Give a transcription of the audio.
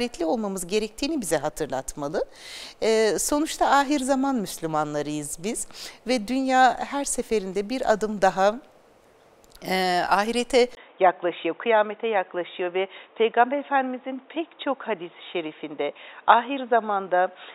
olmamız gerektiğini bize hatırlatmalı. E, sonuçta ahir zaman Müslümanlarıyız biz ve dünya her seferinde bir adım daha e, ahirete yaklaşıyor, kıyamete yaklaşıyor ve Peygamber Efendimizin pek çok hadisi şerifinde ahir zamanda